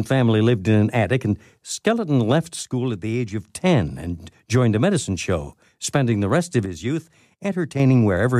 family lived in an attic, and Skelton left school at the age of 10 and joined a medicine show, spending the rest of his youth entertaining wherever